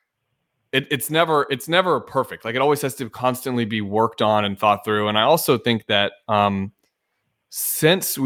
it, it's never it's never perfect. Like it always has to constantly be worked on and thought through. And I also think that um, since we